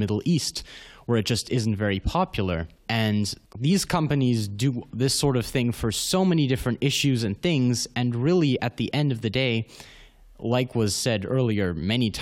Middle East, where it just isn't very popular. And these companies do this sort of thing for so many different issues and things. And really, at the end of the day, like was said earlier many